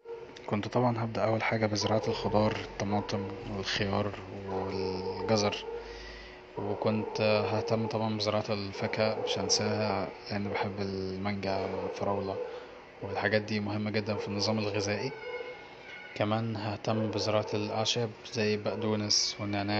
كنت طبعا اول حاجة هبدأ بزراعة الخضار الطماطم والخيار والجزر وكنت ههتم طبعا ههتم بزراعة الفاكهة مش هنساها لاني بحب المانجا والفراولة والحاجات دي مهمة جدا في النظام الغذائي كمان ههتم بزراعة الاعشاب زي البقدونس والنعناع